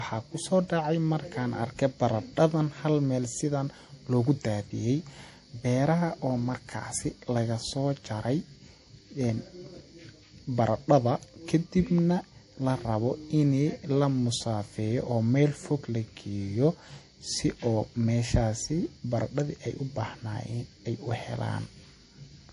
waxaa kusoo dhacay markaan arkay bardhadan hal mele sidaan loogu daadiye beeraha oo markaasi lagasoo jaray, baradhada kadibna la rabo ini la musaafeeyo oo meel fog la geeyo si oo meshaasi baradhadi ay u baahnayeen u helaan.